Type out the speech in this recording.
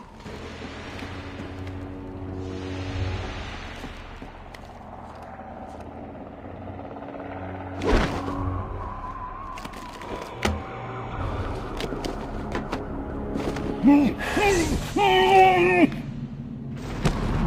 Hmm.